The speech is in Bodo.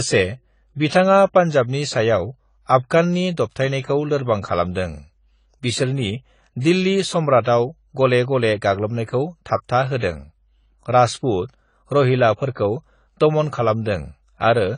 "लोगोसे, बिथाङा पोंजाबनि सायाव ओफगाननि दबथायनायखौ लोरबां खालामदों, बिसोरनि दिल्लि सम्रातयाव गलेगले गाग्लोबनायखौ थाबथा होदों, राजपुत, रहिला फोरखौ दमन खालामदों आरो